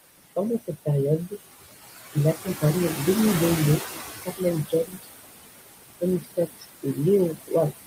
Pendant cette période il accompagne Benny Bailey, Carmell Jones, Tony Scott et Leo Wright.